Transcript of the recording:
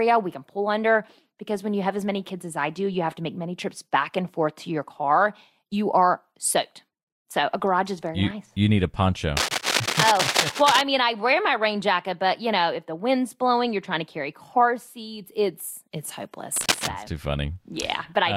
area we can pull under. Because when you have as many kids as I do, you have to make many trips back and forth to your car. You are soaked. So a garage is very you, nice. You need a poncho oh, well, I mean, I wear my rain jacket, but you know, if the wind's blowing, you're trying to carry car seats. It's it's hopeless. So. That's too funny. Yeah, but I